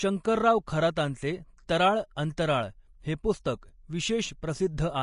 शंकरराव खरातांचे तराळ अंतराळ हे पुस्तक विशेष प्रसिद्ध